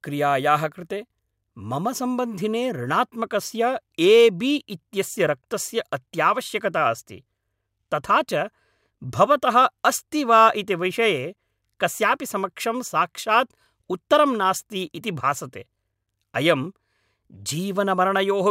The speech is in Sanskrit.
शल्यक्रियायाः कृते मम सम्बन्धिने ऋणात्मकस्य ए. बी.इत्यस्य रक्तस्य अत्यावश्यकता अस्ति, तथा च भवतः अस्ति वा इति विषये कस्यापि समक्षं साक्षात् उत्तरं नास्ति इति भासते। अयं जीवनमरणयोः